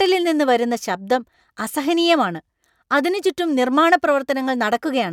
നിന്ന് വരുന്ന ശബ്ദം അസഹനീയമാണ്, അതിന് ചുറ്റും നിർമ്മാണ പ്രവർത്തനങ്ങൾ നടക്കുകയാണ്.